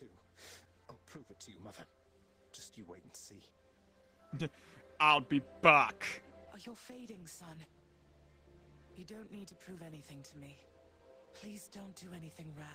too. I'll prove it to you, Mother. Just you wait and see. I'll be back. Oh, you're fading, son. You don't need to prove anything to me. Please don't do anything